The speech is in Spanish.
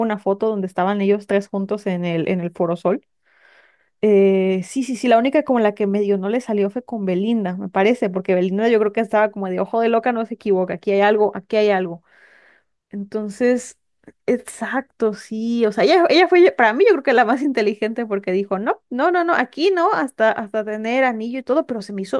una foto donde estaban ellos tres juntos en el, en el Foro Sol. Eh, sí, sí, sí, la única como la que medio no le salió fue con Belinda, me parece, porque Belinda yo creo que estaba como de ojo de loca, no se equivoca, aquí hay algo, aquí hay algo. Entonces, exacto, sí. O sea, ella, ella fue, para mí yo creo que la más inteligente porque dijo, no, no, no, no, aquí no, hasta, hasta tener anillo y todo, pero se me hizo